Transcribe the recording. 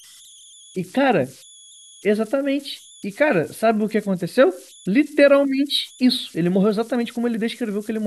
E, cara. Exatamente. E, cara, sabe o que aconteceu? Literalmente isso. Ele morreu exatamente como ele descreveu que ele